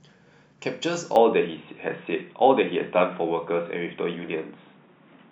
captures all that he had said all that he has done for workers and with the unions